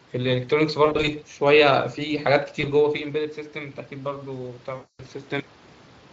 في الالكترونكس برضو ايه شوية في حاجات كتير جوه في امبيدد سيستم انت اكيد برضو بتعرف سيستم